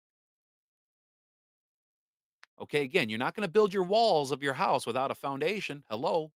Okay, again, you're not going to build your walls of your house without a foundation. Hello.